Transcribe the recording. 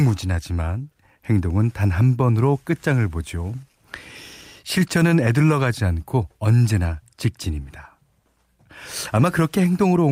무궁무진하지만 행동은 단 한 번으로 끝장을 보죠. 실천은 애들러 가지 않고 언제나 직진입니다. 아마 그렇게 행동으로